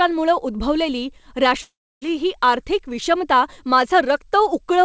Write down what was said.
राष्ट्रांमुळं उद्भवलेली राष्ट्रांमधली ही आर्थिक विषमता माझं रक्त उकळवते.